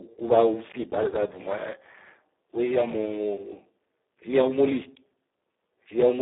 kubaɣusi parɛʒamp mɛɩωueyɔ muu, ωueyɔ umoli. Wueyɔ